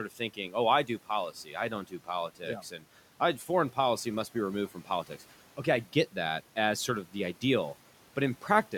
of thinking, oh, I do policy, I don't do politics, yeah. and I, foreign policy must be removed from politics. Okay, I get that as sort of the ideal. But in practice,